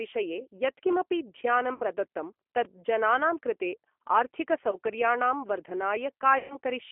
विषये यत्किमपि ध्यानं प्रदत्तं तत् जनानां कृते आर्थिकसौकर्याणां वर्धनाय कार्यं करिष्यति।